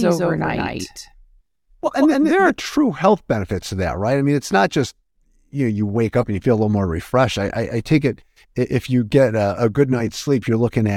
overnight. Well, and th- there are true health benefits to that, right? I mean, it's not just you know you wake up and you feel a little more refreshed. I, I, I take it if you get a, a, good night's sleep, you're looking